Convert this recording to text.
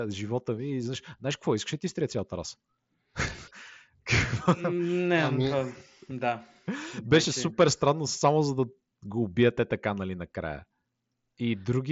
живота ми. знаеш, знаеш какво, искаш ли ти изтрия цялата раса? Не, ами... това... да. Беше значи- супер странно, само за да го убият е така, нали, накрая. И другия